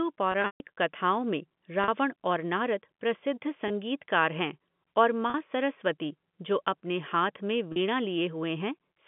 पौराणिक कथाओं में रावण और नारद प्रसिद्ध संगीतकार हैं और माँ सरस्वती, जो अपने हाथ में वीणा लिए हुए हैं,